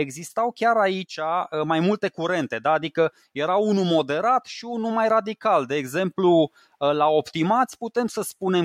existau chiar aici uh, mai multe curente, da? adică era unul moderat și unul mai radical. De exemplu, uh, la optimați putem să spunem